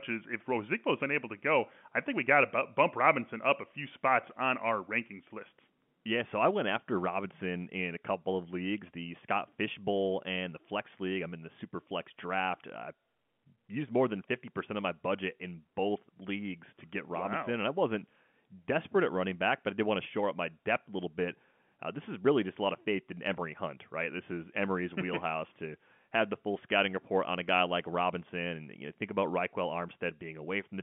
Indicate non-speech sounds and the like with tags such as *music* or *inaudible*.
touches. If Ozigbo's unable to go, I think we got to bump Robinson up a few spots on our rankings lists. Yeah, so I went after Robinson in a couple of leagues, the Scott Fishbowl and the Flex League. I'm in the Super Flex draft. I used more than 50% of my budget in both leagues to get Robinson, wow. and I wasn't desperate at running back, but I did want to shore up my depth a little bit. Uh, this is really just a lot of faith in Emory Hunt, right? This is Emory's *laughs* wheelhouse to have the full scouting report on a guy like Robinson, and you know, think about Ryquell Armstead being away from the